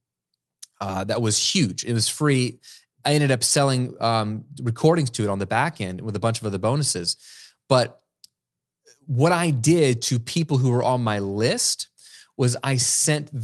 uh, that was huge. It was free. I ended up selling um, recordings to it on the back end with a bunch of other bonuses. But what I did to people who were on my list was I sent